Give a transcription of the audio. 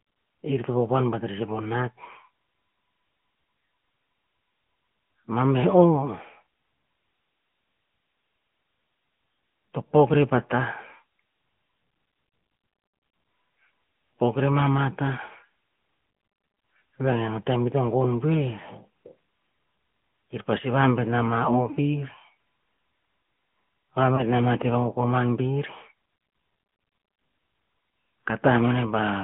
Ir to popoan bata ris e po nat, ma meh o, to pok rer pa tah, pok re mama tah, vengen po tem ito gonn buer, ir pasi vambet nama o pir, vavet na mah teh vakokoman vir, ka tah boneh pa